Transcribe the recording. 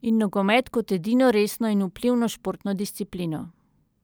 In nogomet kot edino resno in vplivno športno disciplino.